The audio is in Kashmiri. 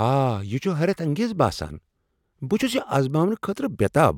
واہ، یہ چھ حیرت انگیز باسان! بہٕ چُھس یِہ آزماونہٕ خٲطرٕ بےٚ تاب